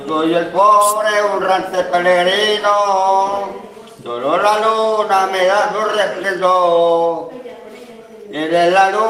soy el pobre, urrante peregrino. Solo la luna me da su respeto. Eres la